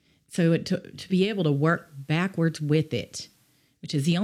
So it, to, to be able to work backwards with it, which is the